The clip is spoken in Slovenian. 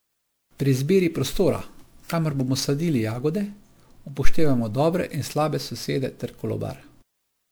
Pri izbiri prostora, kamor bomo sadili jagode, upoštevajmo dobre in slabe sosede ter kolobar.